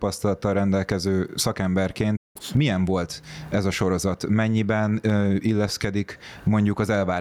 tapasztalattal rendelkező szakemberként, milyen volt ez a sorozat? Mennyiben ö, illeszkedik mondjuk az